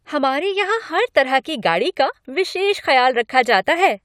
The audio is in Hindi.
हमारे यहां हर तरह की गाड़ी का विशेष खयाल रखा जाता है।